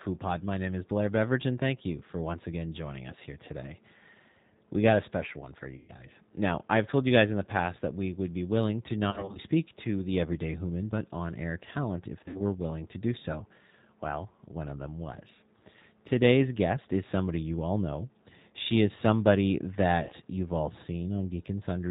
of Pod. My name is Blair Beveridge, and thank you for once again joining us here today. We got a special one for you guys. Now, I've told you guys in the past that we would be willing to not only speak to the everyday human, but on air talent if they were willing to do so. Well, one of them was. Today's guest is somebody you all know. She is somebody that you've all seen on Geek and Sundry's